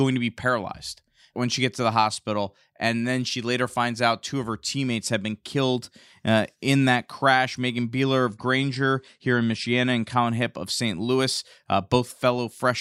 going to be paralyzed when she gets to the hospital. And then she later finds out two of her teammates have been killed uh, in that crash. Megan Beeler of Granger here in Michiana and Colleen Hipp of St. Louis, uh, both fellow freshmen